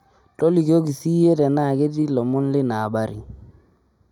tolikioki siyie enaa ketii ilomon lina habari